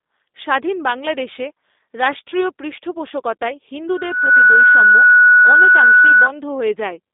স্বাধীন বাংলাদেশে রাষ্ট্রীয় পৃষ্ঠপোষকতায় হিন্দুদের প্রতি বৈষম্য অনেকাংশেই বন্ধ হয়ে যায়।